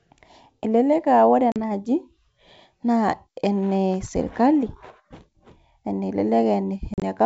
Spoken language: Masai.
elelek aore ena aji naa ene sirkali ene elelek ene ene